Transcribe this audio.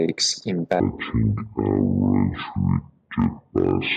Leagues in batting average with the bases